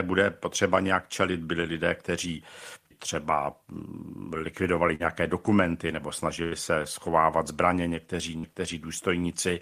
bude potřeba nějak čelit. Byli lidé, kteří třeba mm, likvidovali nějaké dokumenty nebo snažili se schovávat zbraně někteří, někteří důstojníci.